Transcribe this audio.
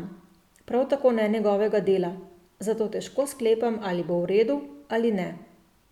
prav tako ne njegovega dela, zato težko sklepam, ali bo v redu ali ne.